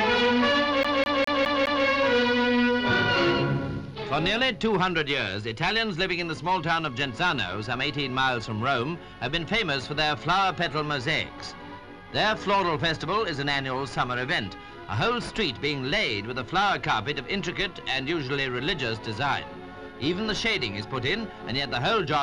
For nearly 200 years, Italians living in the small town of Genzano, some 18 miles from Rome, have been famous for their flower petal mosaics. Their floral festival is an annual summer event, a whole street being laid with a flower carpet of intricate and usually religious design. Even the shading is put in, and yet the whole job